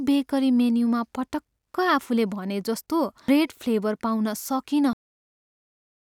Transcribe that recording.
bakery मेन्युमा पटक्क आफूले भनेजस्तो ब्रेड फ्लेभर पाउन सकिनँ